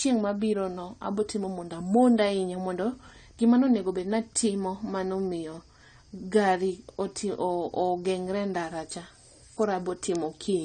chieng' mabirono abotimo monda mond ahinya mondo gimanonego obednatimo manomiyo gari ogeng're e ndara cha, koroabotimo kiny